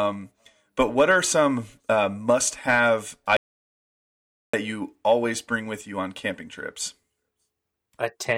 Um, but what are some uh, must have that you always bring with you on camping trips? A tent